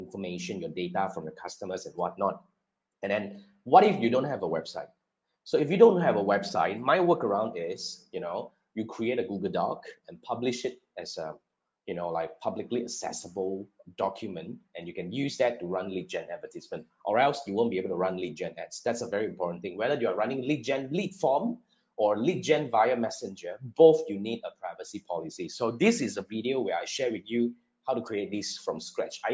information, your data from your customers and whatnot. And then what if you don't have a website? So if you don't have a website, my workaround is you know you create a Google Doc and publish it as a you know, like publicly accessible document, and you can use that to run lead gen advertisement, or else you won't be able to run lead gen ads. That's a very important thing. Whether you are running lead gen lead form or lead gen via messenger, both you need a privacy policy. So this is a video where I share with you how to create this from scratch. I